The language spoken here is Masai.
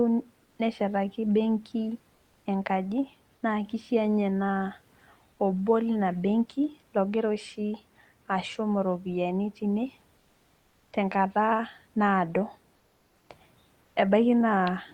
neshetaki benki enkaji naa kishaa, ninye naa obolina benki, logira oshi ashum iropiyiani tine, tenkata naadoebaiki naa